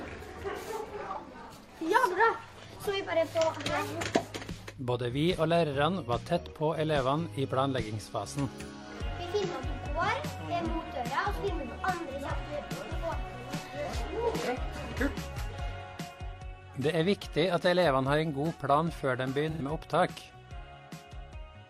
Ja, bra. Så vi bare på her. Både vi og lærerne var tett på elevene i planleggingsfasen. Vi finner opp og går mot døra, og så filmer vi på andre siden. Kult. Det er viktig at elevene har en god plan før de begynner med opptak.